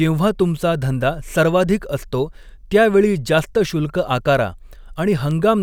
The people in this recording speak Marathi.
जेव्हा तुमचा धंदा सर्वाधिक असतो त्यावेळी जास्त शुल्क आकारा आणि हंगाम